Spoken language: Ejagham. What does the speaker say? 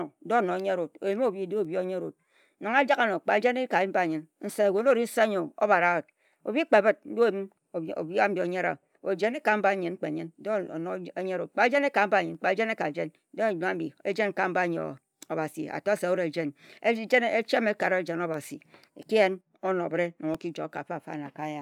ka n-fam-fa-na-n-ya-n-ya.